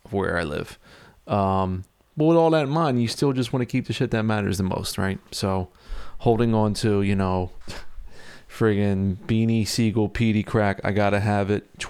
of where I live. Um, but with all that in mind, you still just want to keep the shit that matters the most, right? So holding on to, you know, friggin' Beanie Sigel PD crack, I gotta have it